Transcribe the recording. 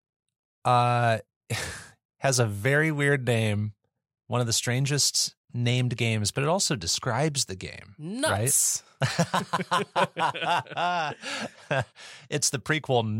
uh, has a very weird name, one of the strangest named games, but it also describes the game. Nuts. Right? it's the prequel